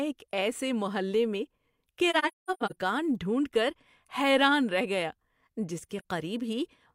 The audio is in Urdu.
ایک ایسے محلے میں کرائے کا مکان ڈھونڈ کر حیران رہ گیا جس کے قریب ہی